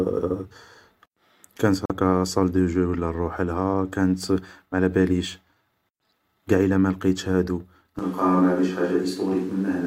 هاكا سال ديجو ولا نروحلها, كانت ماعلاباليش, قاع الى مالقيتش هادو نلقى ماعلاباليش حاجة ايسطوريك من نهناك,